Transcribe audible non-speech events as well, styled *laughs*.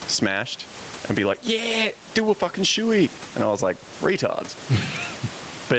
smashed and be like, yeah, do a fucking shoey. And I was like, retards. *laughs* but